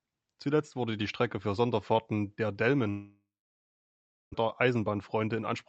Zuletzt wurde die Strecke für Sonderfahrten der Delmenhorst-Harpstedter Eisenbahnfreunde in Anspruch